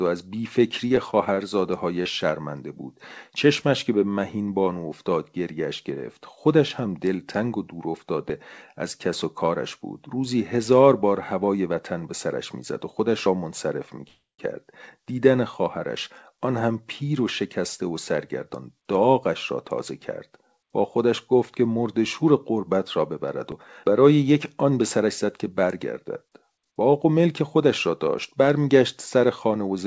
و از بیفکری خواهرزاده هایش شرمنده بود. چشمش که به مهین بانو افتاد گریش گرفت. خودش هم دلتنگ و دور افتاده از کس و کارش بود. روزی هزار بار هوای وطن به سرش میزد و خودش را منصرف کرد دیدن خواهرش آن هم پیر و شکسته و سرگردان داغش را تازه کرد. با خودش گفت که مرد شور قربت را ببرد و برای یک آن به سرش زد که برگردد باغ و ملک خودش را داشت برمیگشت سر خانه و